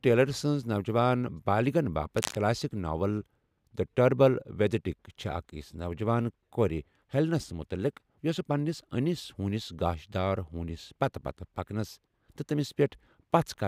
tailor سٕنٛز نوجوان بالغن باپت classic novel, the trouble with Tuck, چھےٚ أکِس نو جوان کورِ، ہیٚلنس متعلق، یۄسہ پنٛنِس أنِس ہوٗنِس گاشدار ہوٗنِس پتہٕ پتہٕ پکنس تہٕ تٔمِس پیٛٹھ پژھ